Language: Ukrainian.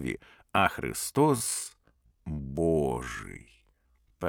а Христос Божий.